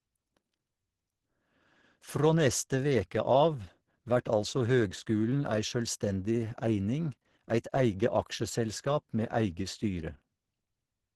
Frå neste veke av vert altså høgskulen ei sjølvstendig eining, eit eige aksjeselskap med eige styre.